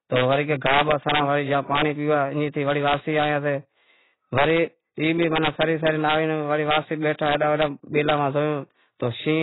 تو وڑے کہیں گاہ باہ سراں تو پانڑی پیواں ایئں تھے واپسی آیا سے وری ای بھی سرے سرے سرے وڑی آوے واپسی بیٹھا ہیڈاں ہوڈاں بیلاں ماہ زویو تو شینہں